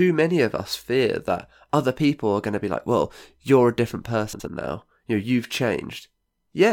Too many of us fear that other people are going to be like, well, you're a different person now. You know, you've changed.